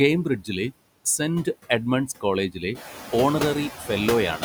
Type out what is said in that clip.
കേംബ്രിഡ്ജിലെ Saint Edmund's കോളേജിലെ honorary ഫെല്ലോയാണ്